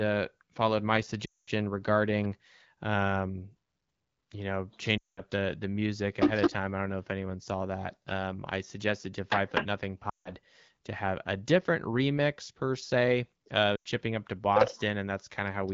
uh, followed my suggestion regarding, um, you know, changing up the the music ahead of time. I don't know if anyone saw that. Um, I suggested to Five Foot Nothing Pod to have a different remix per se uh, shipping up to Boston, and that's kind of how we